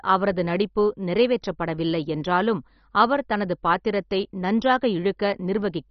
அவரது நடிப்பு நிறைவேற்றப்படவில்லை என்றாலும், அவர் தனது பாத்திரத்தை நன்றாக இழுக்க நிர்வகிக்கிறார்.